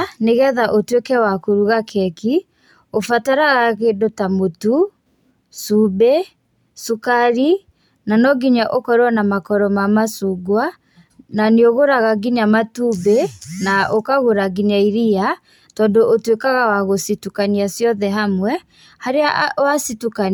nĩgetha ũtuĩke wa kũruga keki, ũbataraga kĩndũ ta mũtu, cumbi, cukari, na nonginya ũkorwo na makoro ma macungwa, na nĩ ũgũraga nginya matumbĩ, na ũkagũra nginya iria, tondũ ũtuĩkaga wa gũcitukania ciothe hamwe, harĩa wacitukania,